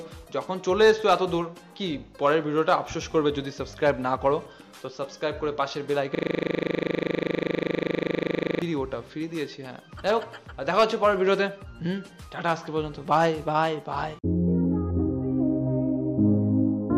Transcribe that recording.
যখন চলে এসছো এত দূর কি পরের ভিডিওটা আফসোস করবে যদি সাবস্ক্রাইব না করো তো সাবস্ক্রাইব করে পাশের বেল ফ্রি ওটা ফ্রি দিয়েছি হ্যাঁ যাই হোক দেখা হচ্ছে পরের ভিডিওতে হুম টাটা আজকে পর্যন্ত বাই বাই বাই